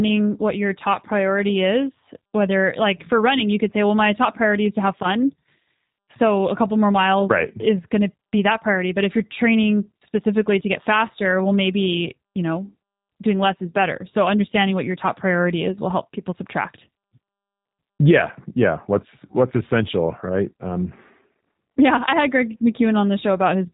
what your top priority is whether like for running you could say well my top priority is to have fun so a couple more miles right. is going to be that priority but if you're training specifically to get faster well maybe you know doing less is better so understanding what your top priority is will help people subtract yeah yeah what's what's essential right um yeah i had greg mckeown on the show about his